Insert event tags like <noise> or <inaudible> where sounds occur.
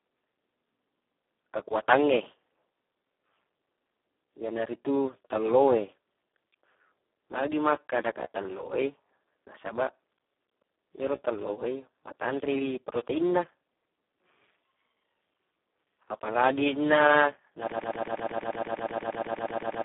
kekuatan e yanaritu tello e magi makkadakaq tello e nasabaq yero tello e matanre wi peroteinna <noise> apalaginna